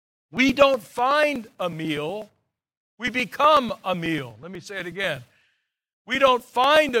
we don't find a meal, we become a meal. Let me say it again. We don't find a